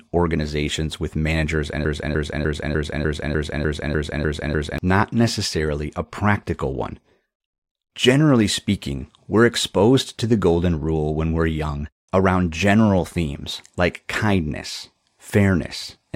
organizations with managers and not necessarily a practical one. Generally speaking, we're exposed to the Golden Rule when we're young around general themes like kindness, fairness,